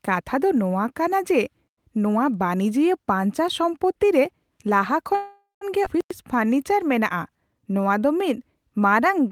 ᱠᱟᱛᱷᱟ ᱫᱚ ᱱᱚᱣᱟ ᱠᱟᱟᱱ ᱡᱮ ᱱᱚᱶᱟ ᱵᱟᱹᱱᱤᱡᱤᱭᱟᱹ ᱯᱟᱧᱪᱟ ᱥᱚᱢᱯᱩᱛᱤ ᱨᱮ ᱞᱟᱦᱟ ᱠᱷᱚᱱ ᱜᱮ ᱚᱯᱷᱤᱥ ᱯᱷᱚᱨᱱᱤᱪᱟᱨ ᱢᱮᱱᱟᱜ ᱟ, ᱱᱚᱶᱟ ᱫᱚ ᱢᱤᱫ ᱢᱟᱨᱟᱝ